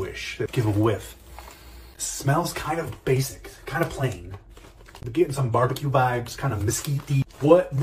Give a whiff. Smells kind of basic, kind of plain getting some barbecue vibes, kind of mesquite What